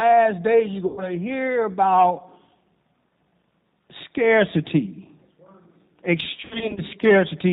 last days, you're to hear about scarcity, extreme scarcity